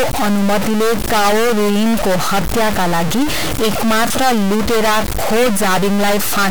अनुमतिले काओ रुयिनको हत्याका लागि एकमात्र लुटेरा खो जाबिङलाई